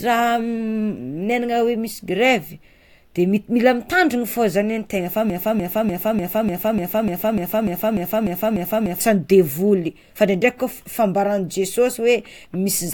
raha minegnana hoe misy grevy de mila mitandriny fogna antegna fa asan'ny devoly, fa ndraindraiky koa fambaran'i Jesosy hoe misy